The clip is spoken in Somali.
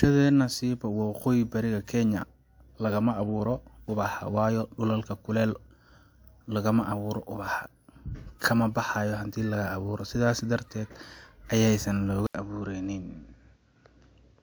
Bulshadeena siiba waqooyi bariga kenya lagama awuuro uwaxa waayo dhulalka kuleel lagama awuuro uwaxa ,kama baxaayo hadiii laga awuuro ,sidaasi darteed ayeey san looga awuureynin.